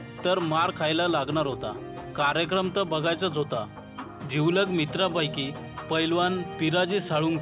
तर मार खायला लागणार होता कार्यक्रम तर बघायचाच होता जिवलग मित्रापैकी पैलवान पिराजी साळुंके